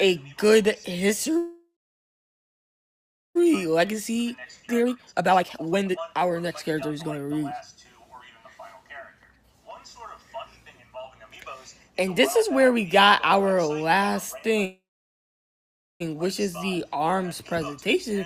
a good history legacy theory about like when the, our next character is going to read. And this is where we got our last thing, which is the arms presentation,